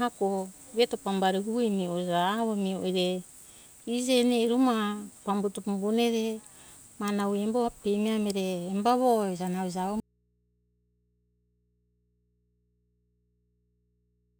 hako veto pambari ue mihoja avo mihore iji eni eruma pambuto pambone re maha nau embo pemi amore umbavo uja nau javo